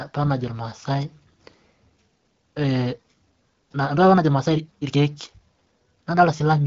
apa najo irmaasai irkiek nadolta ilamii